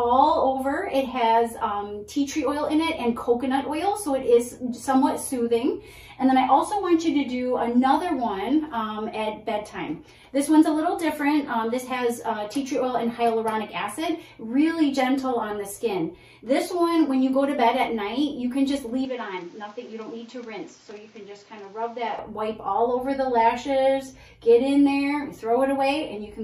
all over. It has um, tea tree oil in it and coconut oil, so it is somewhat soothing. And then I also want you to do another one um, at bedtime. This one's a little different. Um, this has uh, tea tree oil and hyaluronic acid, really gentle on the skin. This one, when you go to bed at night, you can just leave it on. Nothing, you don't need to rinse. So you can just kind of rub that wipe all over the lashes, get in there, throw it away, and you can